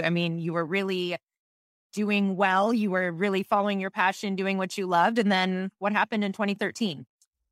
I mean, you were really doing well. You were really following your passion, doing what you loved. And then what happened in 2013?